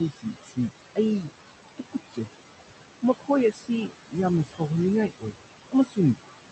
ꯋꯥꯍꯩꯁꯤꯡ ꯑꯁꯤ ꯑꯩ ꯇꯨꯀꯠꯆꯩ꯫ ꯃꯈꯣꯏ ꯑꯁꯤ ꯌꯥꯝꯅ ꯁꯥꯎꯍꯟꯅꯤꯡꯉꯥꯏ ꯑꯣꯏ ꯑꯃꯁꯨꯡ ꯖꯨꯠ